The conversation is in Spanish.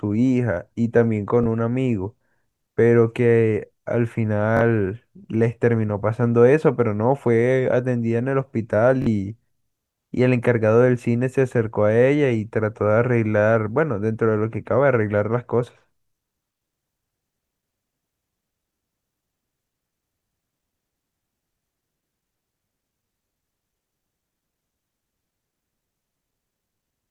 su hija y también con un amigo, pero que al final les terminó pasando eso, pero no, fue atendida en el hospital y, y el encargado del cine se acercó a ella y trató de arreglar, bueno, dentro de lo que cabe, arreglar las cosas.